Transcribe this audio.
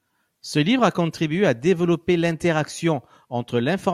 Ce livre a contribué à développer l'interaction entre